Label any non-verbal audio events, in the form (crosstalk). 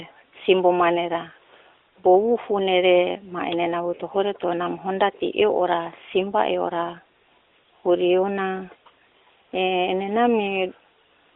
simbo mane ra bovu fone re namo ma (unintelligible) hondate e ora simba e ora pure ona (hesitation) e enana mi